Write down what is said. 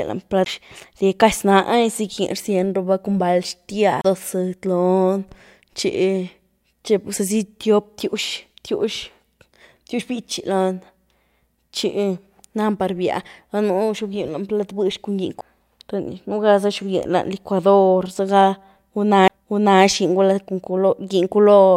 lany plat bëxy, ni casi nax zy giny rziend rabá cun vald xtiax, dó sëdy looni txé, txe zazy tiop btiwx, btiwx, btiwx bítxy lony txi nani par býa, gulá nú xob-giny lany plat bëxy cun giny ra ni, nú gazá xob-giny lany licuador, zygá nax giny, gulá giny color,